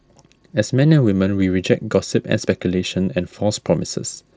as men and women we reject gossip and speculation and false promises